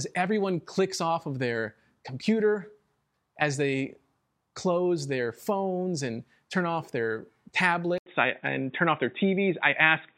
everyone clicks off of their computer, as they close their phones and turn off their tablets I, and turn off their TVs, I ask